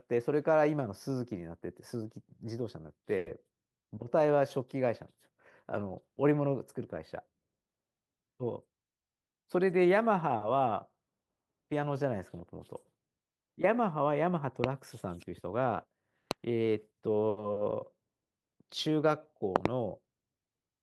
って、それから今のスズキになってって、スズキ自動車になって、母体は食器会社なんですよ。あの、織物を作る会社。そうそれでヤマハは、ピアノじゃないですか、もともと。ヤマハはヤマハトラックスさんっていう人が、えーっと、中学校の